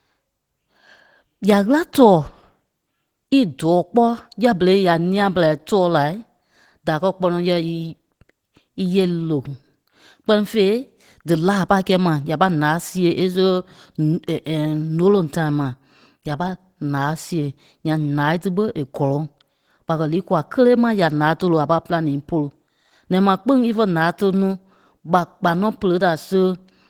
Ya ɣîla tɔ́ɔ ítɔ̀ɔ kpɔ́ yɛɛ berei ya nía-pɛlɛɛ tɔɔ la da kɛ́ kpɔnɔ yɛ̂ íí- íyee lòŋ. Kpɛ́ni fêi dí láa a pâi kɛi mai ya pâi nàa síɣei e siɣe nuu nóloŋ da mai ya pâi láa síɣei. Nyaŋ láa tí ɓé í gɔ́lɔŋ. ɓa kɛ́ lii kwaa kélee mai ya láa tóli a pâi pîlanii ípolu. Nɛ̃ɛ mai kpîŋ ífe láa tóli ní ɓa kpa nɔ́ pere da siɣe